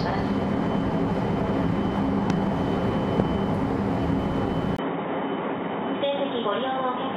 ます指定席ご利用のお客